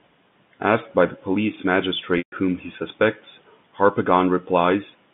Asked by the police magistrate whom he suspects, Harpagon replies,